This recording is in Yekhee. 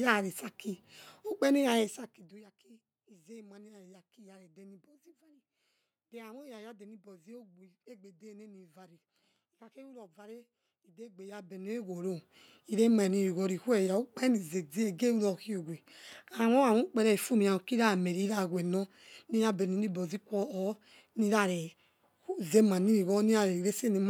iraresiaki ukperenira rese aki duyaki izemanirare yaki radeni bozivare ohen amie ikheyadenibozi igbede nenivare ikarurovare idegbe yabeno oworo inemarenirighore ikweya ukpere nize edge ige roro khiowe amo amoi ukpere ifu miea okira ameh rira weno nirabeni enibozi quo or nirare zema nirigho irese ni